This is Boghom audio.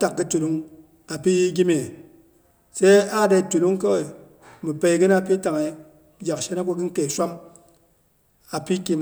takgah tullung pi yɨiy gimyes. Sai ahde tullung kawai mɨ peigina pɨi tangyei gyak shena ko gɨn kei swam apikin